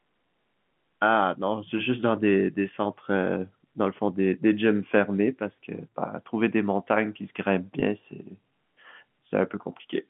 ah non, c'est juste dans des, des centres, euh, dans le fond, des, des gyms fermés parce que bah, trouver des montagnes qui se grimpent bien, c'est, c'est un peu compliqué.